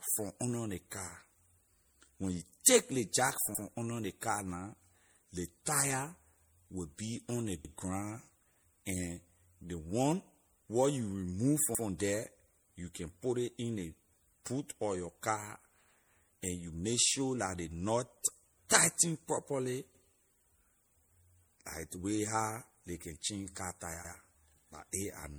from under ley car when you take ley jack from under ley car na ley tyre will be on ley ground and ley one wor you remove from there you can put ley in ley boot or your car and you make sure la ley nut tighten properly I do wey how ley can change car tyre la a I